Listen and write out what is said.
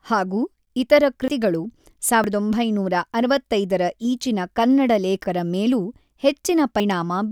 ಹಾಗೂ ಇತರ ಕೃತಿಗಳು ಸಾವಿರದ ಒಂಬೈನೂರ ಅರವತ್ತೈದರ ಈಚಿನ ಕನ್ನಡ ಲೇಖಕರ ಮೇಲೂ ಹೆಚ್ಚಿನ ಪರಿಣಾಮ